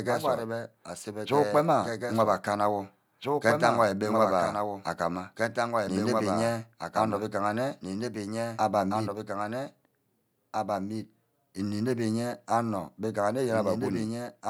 agbarime asah ke beh nsort. ju ukpem ayo abba kanawor ke ntack rgbi wor abbe agama Nni inep íye anor mbe îgaha nne aba amid. nni inep îye